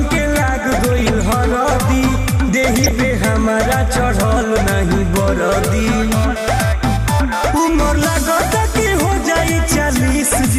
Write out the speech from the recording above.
के लाग गईल हरदी देही पे हमारा चढ़ल नहीं बरदी उमर लगता